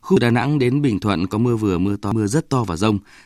Khu Đà Nẵng đến Bình Thuận có mưa vừa mưa to, mưa rất to và rông.